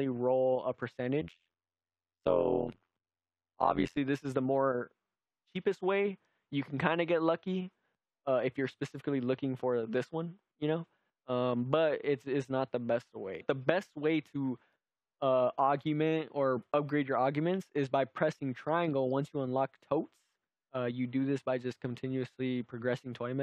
roll a percentage. So, obviously, this is the more cheapest way. You can kind of get lucky uh, if you're specifically looking for this one, you know. Um, but it's it's not the best way. The best way to uh, augment or upgrade your augments is by pressing triangle once you unlock totes. Uh, you do this by just continuously progressing Toyman.